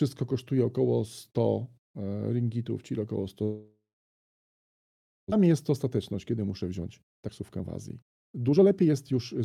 wszystko kosztuje około 100 e, ringgitów, czyli około 100 mnie jest to ostateczność, kiedy muszę wziąć taksówkę w Azji. Dużo lepiej jest już z